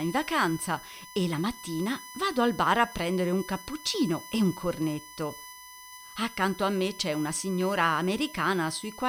in vacanza e la mattina vado al bar a prendere un cappuccino e un cornetto. Accanto a me c'è una signora americana sui